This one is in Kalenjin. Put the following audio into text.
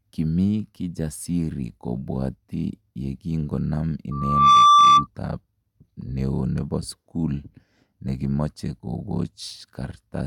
Kimi Kijasiri kobwati yekingonam inendet eutab neo nebo sukul ne kimoche kokoch